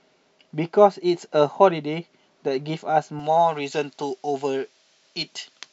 because it's a holiday that gives us more reason to overeat